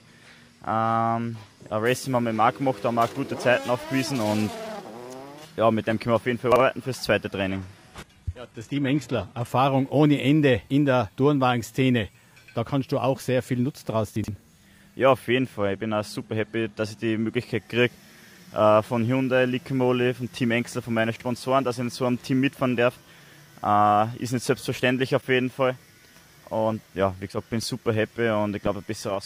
Ähm, ein Racing haben wir auch gemacht, haben auch gute Zeiten aufgewiesen und ja, mit dem können wir auf jeden Fall arbeiten fürs zweite Training. Äh, das Team Engstler, Erfahrung ohne Ende in der Tourenwagen-Szene. Da kannst du auch sehr viel Nutzen draus ziehen. Ja, auf jeden Fall. Ich bin auch super happy, dass ich die Möglichkeit kriege, äh, von Hyundai, Lickimoli, von Team Engstler, von meinen Sponsoren, dass ich in so einem Team mitfahren darf. Äh, ist nicht selbstverständlich auf jeden Fall. Und ja, wie gesagt, bin super happy und ich glaube, eine bessere